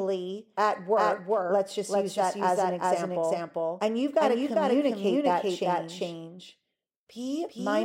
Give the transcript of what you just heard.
quickly at work, let's just use that as an example, and you've got to communicate that change, be